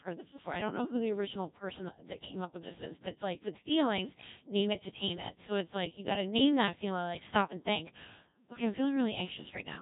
heard this before. I don't know who the original person that came up with this is, but like with feelings, name it to tame it. So it's like you got to name that feeling, like stop and think. Okay, I'm feeling really anxious right now